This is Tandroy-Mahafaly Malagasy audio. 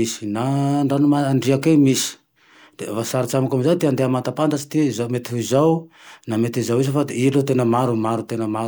misy na andrano andriaky eny misy de saritsy amako amizay ty handeha hamantapatatsy ty hoe izao mety ho izao, na mety ho izao isa fa i aloha tena maro maro tena maro